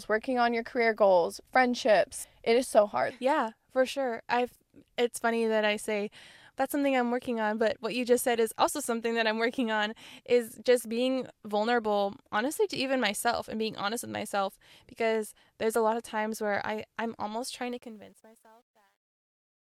working on your career goals, friendships. It is so hard. Yeah, for sure. I've it's funny that I say that's something I'm working on, but what you just said is also something that I'm working on is just being vulnerable, honestly, to even myself and being honest with myself because there's a lot of times where I, I'm almost trying to convince myself that I'm